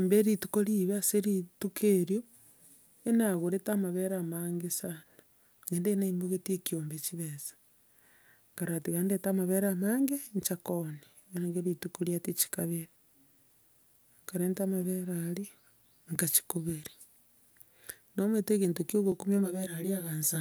embe, rituko ribe ase rituko erio, enagorete amabere amange sana, naende naimoketie ekeombe chibesa, nkarora tiga ndete amabere amange ncha koonia, riarenge rituko riete chikabere, nkarenta amabere aria, nkachikoberia. Nomanyete egento kia ogokumia amabera aria agansamba,